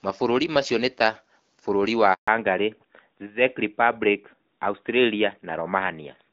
Mabũrũri macio nĩ ta bũrũri wa Hungary, Czech Republic, Austria, na Romania.